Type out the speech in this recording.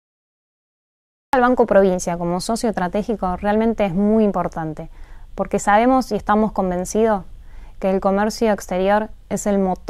al Banco Provincia como socio estratégico realmente es muy importante, porque sabemos y estamos convencidos que el comercio exterior es el motor